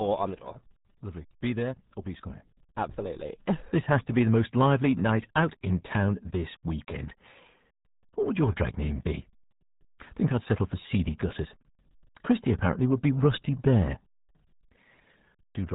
or on the door. Lovely. Be there or be square. Absolutely. this has to be the most lively night out in town this weekend. What would your drag name be? I think I'd settle for Seedy Gusset. Christy apparently would be Rusty Bear do drop